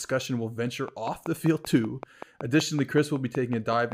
discussion will venture off the field too. Additionally, Chris will be taking a dive into